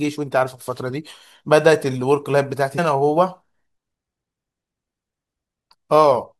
وانت عارف الفتره دي بدات الورك لايف بتاعتي انا وهو اه